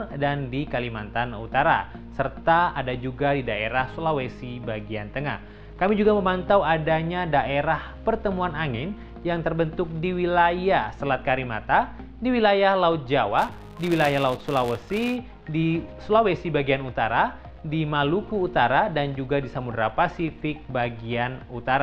dan di Kalimantan Utara, serta ada juga di daerah Sulawesi bagian tengah. Kami juga memantau adanya daerah pertemuan angin yang terbentuk di wilayah Selat Karimata, di wilayah Laut Jawa, di wilayah Laut Sulawesi, di Sulawesi bagian utara, di Maluku Utara, dan juga di Samudra Pasifik bagian utara.